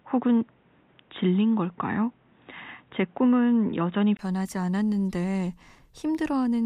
혹은 질린 걸까요? 제 꿈은 여전히 변하지 않았는데 힘들어하는